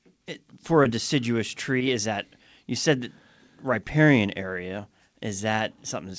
it, for a deciduous tree, is that you said that riparian area? Is that something that's